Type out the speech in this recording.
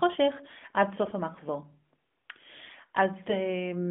לחושך עד סוף המחזור. אז אה,